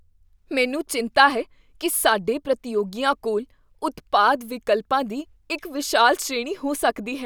ਮੈਨੂੰ ਚਿੰਤਾ ਹੈ ਕੀ ਸਾਡੇ ਪ੍ਰਤੀਯੋਗੀਆਂ ਕੋਲ ਉਤਪਾਦ ਵਿਕਲਪਾਂ ਦੀ ਇੱਕ ਵਿਸ਼ਾਲ ਸ਼੍ਰੇਣੀ ਹੋ ਸਕਦੀ